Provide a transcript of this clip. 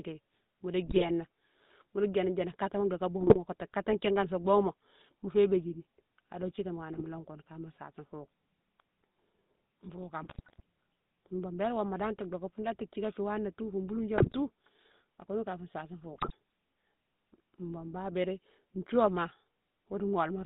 ké modi djéna, ghounou djéna djéna katama dika boure mo kotéké, katé thigama sa boughoune mo mofiyé bidjini ado djika mo wana mo loh koune ka mo sasi fougane fougane, bélé wonma dane to doké foune dane té djiké fou wana tou fou bouloudiama tou a kounou kadi fou sasi fougama. Bon la biri thiouwouma odou gholma